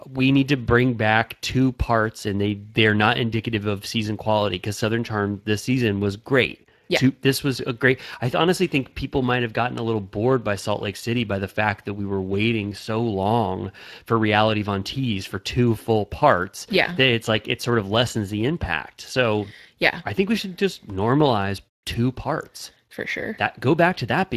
we need to bring back two parts, and they they're not indicative of season quality because Southern Charm this season was great. Yeah. Two, this was a great. I honestly think people might have gotten a little bored by Salt Lake City by the fact that we were waiting so long for Reality Von Tease for two full parts. Yeah, that it's like it sort of lessens the impact. So yeah, I think we should just normalize two parts for sure. That go back to that